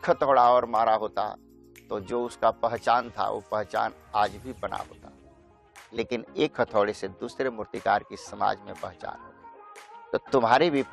हथौड़ा और मारा होता तो जो उसका पहचान था वो पहचान आज भी बना होता लेकिन एक हथौड़े से दूसरे मूर्तिकार की समाज में पहचान हो गई तो तुम्हारी भी